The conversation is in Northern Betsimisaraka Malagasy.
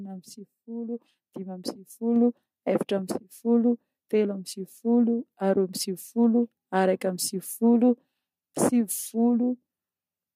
amby sivifolo, dimy amby sivifolo, efatra amby sivifolo, telo amby sivifolo, aroa amby sivifolo, areky amby sivifolo, sivy folo,